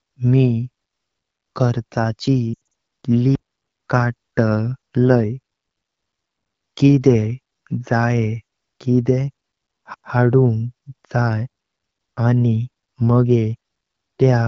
मी खर्चाची लिस्ट काढटलैं, किदें जाय किदें हडुंग जाय आनी मागे